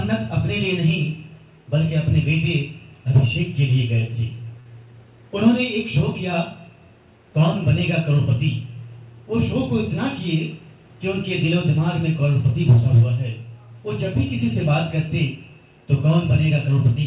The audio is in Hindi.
मन्नत अपने लिए नहीं बल्कि अपने बेटे अभिषेक के लिए गए थे उन्होंने एक शो किया कौन बनेगा करोड़पति वो शो को इतना किए कि उनके दिलो दिमाग में करोड़पति घुसा हुआ है वो जब भी किसी से बात करते तो कौन बनेगा करोड़पति